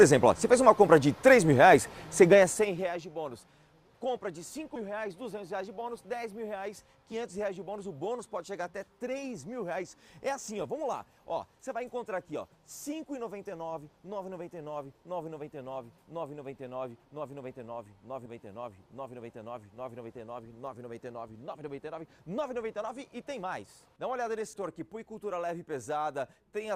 exemplo, ó, você fez uma compra de 3 mil reais, você ganha 100 reais de bônus compra de 5 mil reais, 200 reais de bônus, 10 mil reais, 500 reais de bônus. O bônus pode chegar até 3 mil reais. É assim, ó, vamos lá. Ó, você vai encontrar aqui, ó, 5,99, R$ 9,99, 9,99, 9,99, 9,99, 9,99, 9,99, 9,99, 9,99, 9,99, 9,99 e tem mais. Dá uma olhada nesse setor aqui, puicultura leve e pesada, tem